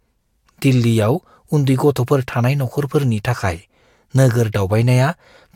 दिल्लीयाव उन्दै गथ'फोर थानाय नखरफोरनि थाखाय नोगोर दावबायनाया